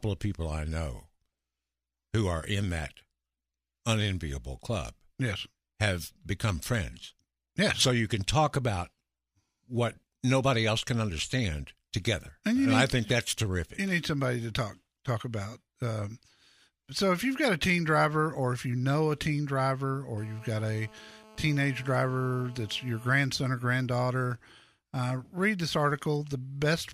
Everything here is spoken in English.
of people I know who are in that unenviable club yes have become friends yeah so you can talk about what nobody else can understand together and, and need, i think that's terrific you need somebody to talk talk about um, so if you've got a teen driver or if you know a teen driver or you've got a teenage driver that's your grandson or granddaughter uh, read this article the best